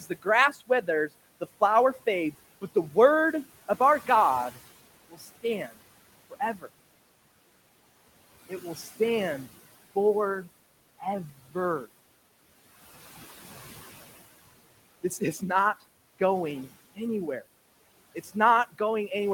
The grass withers, the flower fades, but the word of our God will stand forever. It will stand forever. This is not going anywhere. It's not going anywhere.